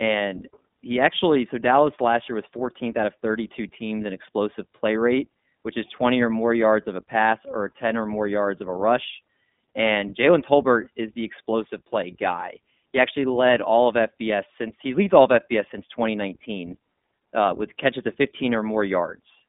And he actually, so Dallas last year was 14th out of 32 teams in explosive play rate, which is 20 or more yards of a pass or 10 or more yards of a rush. And Jalen Tolbert is the explosive play guy. He actually led all of FBS since he leads all of FBS since 2019 uh, with catches of 15 or more yards.